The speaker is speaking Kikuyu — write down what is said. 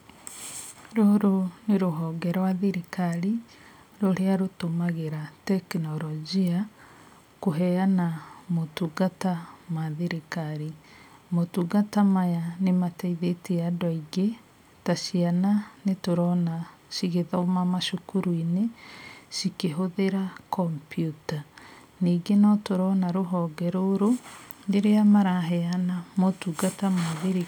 Rũrũ nĩ rũhonge rwa thirikari rũrĩa rũtũmagĩra teknolojia kũheana motungata ma thirikari. Motungata maya nĩmateithĩtie andũ aingĩ ta ciana nĩtũrona cigĩthoma macukuru-inĩ cikĩhũthĩra kombiuta. Ningĩ no tũrona rũhonge rũrũ rĩrĩa maraheana motungata ma